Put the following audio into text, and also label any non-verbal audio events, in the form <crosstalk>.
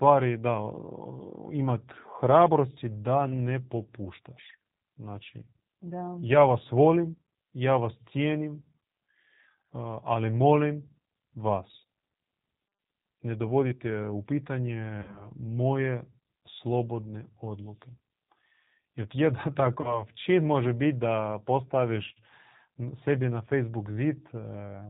stvari, da, imat hrabrosti da ne popuštaš. Znači, da. ja vas volim, ja vas cijenim, e, ali molim vas, ne dovodite u pitanje moje slobodne odluke. Jer jedan <laughs> takav čin može biti da postaviš sebi na Facebook zid e,